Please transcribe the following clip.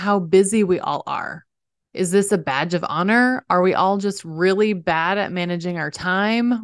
how busy we all are, is this a badge of honor? Are we all just really bad at managing our time?